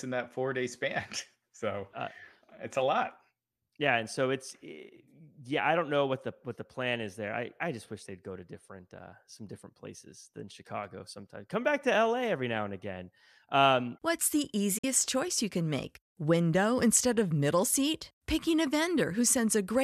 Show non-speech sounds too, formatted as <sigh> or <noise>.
in that four day span. <laughs> so uh, it's a lot yeah and so it's eh, yeah i don't know what the what the plan is there i i just wish they'd go to different uh some different places than chicago sometimes come back to la every now and again um what's the easiest choice you can make window instead of middle seat picking a vendor who sends a great